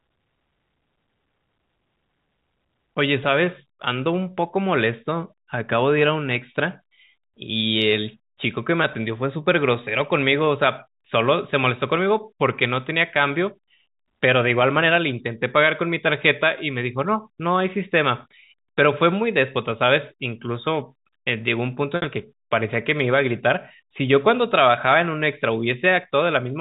Oye, ¿sabes? Ando un poco molesto. Acabo de ir a un extra y el chico que me atendió fue súper grosero conmigo. O sea, solo se molestó conmigo porque no tenía cambio, pero de igual manera le intenté pagar con mi tarjeta y me dijo, no, no hay sistema. Pero fue muy déspota, ¿sabes? Incluso eh, llegó un punto en el que parecía que me iba a gritar. Si yo cuando trabajaba en un extra hubiese actuado de la misma